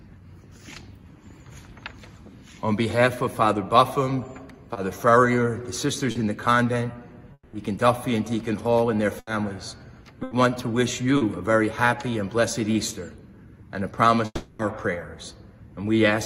On behalf of Father Buffum, Father Furrier, the sisters in the convent, Deacon Duffy and Deacon Hall and their families, we want to wish you a very happy and blessed Easter and a promise our prayers, and we ask